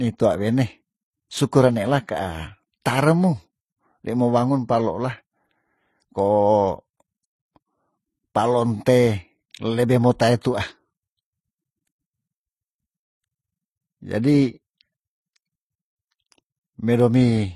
ni tua wene sukuren nelila kaa taremu ndei mo wangun paloola ko palon te lebe mo tae tuah jadi medomi